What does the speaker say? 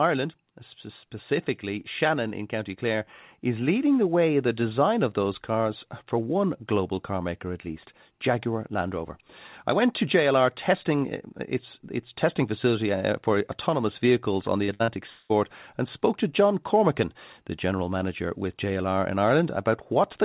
Ireland, specifically Shannon in County Clare, is leading the way in the design of those cars for one global car maker at least, Jaguar Land Rover. I went to JLR testing uh, its its testing facility uh, for autonomous vehicles on the Atlantic seaboard and spoke to John Cormican, the general manager with JLR in Ireland, about what the